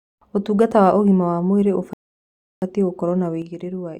ũtungata wa ũgima wa mwĩrĩ ũbatiĩ gũkorwo na wagĩrĩru wa igũrũ.